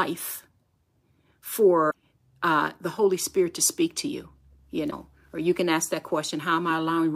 life for uh, the Holy Spirit to speak to you? You know, or you can ask that question how am I allowing